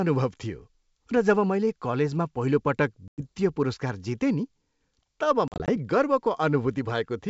अनुभव थियो र जब मैले कलेजमा पहिलोपटक वित्तीय पुरस्कार जितेँ नि तब मलाई गर्वको अनुभूति भएको